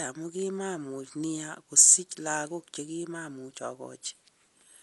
amun kimach nia kosich lagok chekimomuche ogochi.